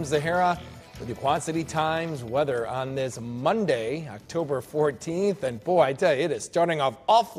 Zahara with your Quad City Times weather on this Monday, October 14th. And boy, I tell you, it is starting off awfully